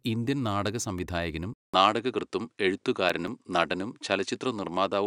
Indian നാടക സംവിധായകനും നാടകകൃത്തും എഴുത്തുകാരനും നടനും ചലച്ചിത്ര നിർമ്മാതാവുമാണ്